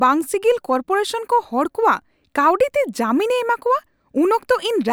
ᱵᱟᱝ ᱥᱤᱜᱤᱞ ᱠᱚᱨᱯᱳᱨᱮᱥᱚᱱ ᱠᱚ ᱦᱚᱲ ᱠᱚᱣᱟᱜ ᱠᱟᱹᱣᱰᱤ ᱛᱮ ᱡᱟᱹᱢᱤᱱᱮ ᱮᱢᱟ ᱠᱚᱣᱟ, ᱩᱱ ᱚᱠᱛᱚ